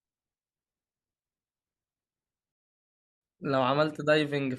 لو عملت دايفنج